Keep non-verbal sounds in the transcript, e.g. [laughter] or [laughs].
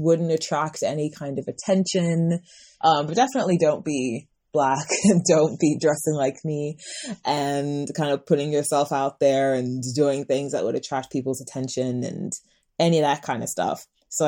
wouldn't attract any kind of attention. Um, but definitely don't be black [laughs] and don't be dressing like me and kind of putting yourself out there and doing things that would attract people's attention and any of that kind of stuff. So